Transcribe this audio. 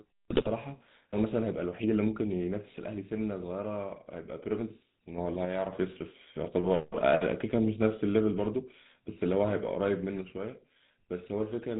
الصراحه هو مثلا هيبقى الوحيد اللي ممكن ينافس الاهلي سنه صغيره هيبقى بيراميدز ان هو اللي هيعرف يصرف يعتبر أقل- كده كده مش نفس الليفل برضو بس اللي هو هيبقى قريب منه شويه بس هو الفكره ان